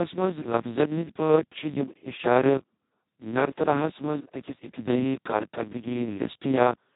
منٛز لفظَن ہِندۍ پٲٹھۍ چھِ یِم اِشارٕ نرتراہَس منٛز أکِس ابتدٲیِی کارکردٕگی لسٹہٕ یا